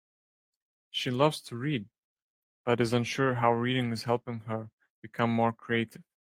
She loves to read, but is unsure how reading is helping her become more creative.